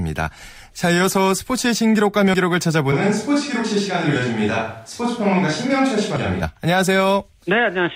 자, 이어서 스포츠의 신기록과 명기록을 찾아보는 스포츠 기록실 시간으로 이어집니다. 스포츠 평론가 신명철 씨와 함께합니다. 안녕하세요. 네,